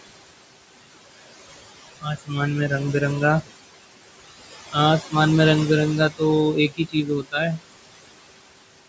आसमान में रंग बिरंगा आसमान में रंग बिरंगा तो एक ही चीज होता है